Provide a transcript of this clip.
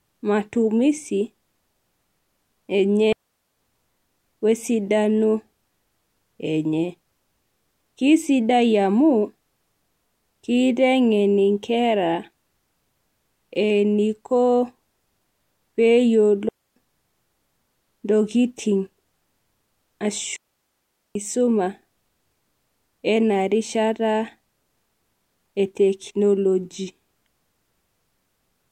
matumisi enye wesiadano enye. Keisidai amu kitengen nkera eniko pee eyiolou ntokiting ashu enkisuma enarishata eteknology.